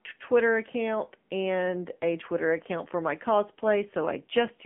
t- Twitter account and a Twitter account for my cosplay. So I just